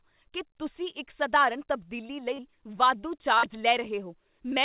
ਕੀ ਤੁਸੀਂ ਇੱਕ ਸਧਾਰਨ ਤਬਦੀਲੀ ਲਈ ਵਾਧੂ ਚਾਰਜ ਲੈ ਰਹੇ ਹੋ। ਮੈਂ